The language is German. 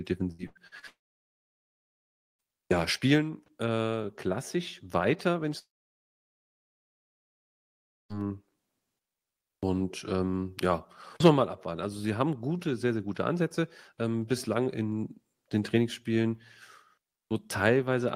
defensiv. ja, spielen äh, klassisch weiter, wenn ich Ähm, und ähm, ja, muss man mal abwarten. Also sie haben gute, sehr, sehr gute Ansätze. Ähm, bislang in den Trainingsspielen so teilweise